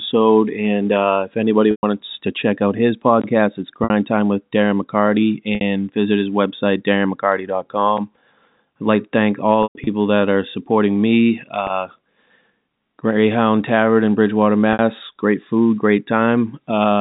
episode. And uh, if anybody wants to check out his podcast, it's Grind Time with Darren McCarty and visit his website, darrenmccarty.com. I'd like to thank all the people that are supporting me uh, Greyhound Tavern in Bridgewater, Mass. Great food, great time. Uh,